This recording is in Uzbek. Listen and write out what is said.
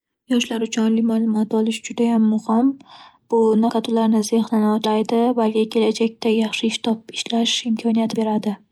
Yoshlar uchun oliy ma'lumot olish judayam muhim. Bu nafaqat ularni zehnini o'tkirlaydi, bali kelajakda yaxshi ish topib ishlash imkoniyatini beradi.